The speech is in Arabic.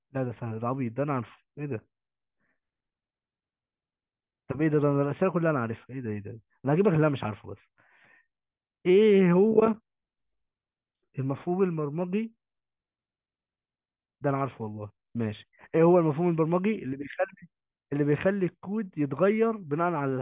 لا ده سهل ده عبيط ده انا عارفه ايه ده طب ايه ده ده انا الاسئله كلها انا عارفها ايه ده ايه ده إيه ده؟ انا هجيبك اللي انا مش عارفه بس ايه هو المفهوم البرمجي ده انا عارفه والله ماشي ايه هو المفهوم البرمجي اللي بيخلي اللي بيخلي الكود يتغير بناء على